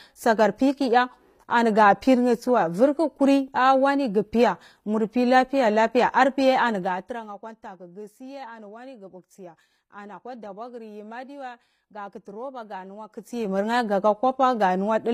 sakar pi kuya anu ga pir nheh tsuwai vur ku kuri ani wani gupiya murpi lapiya wai a lapiya arpi ye gadaturar neh akwa ntaku gu si ye oni wone gupuh sfiya ana kwa dabwaguriyim ladiwa ani ga kuti roba ka lungo kutsi yimur neh ga ka kopa ga longa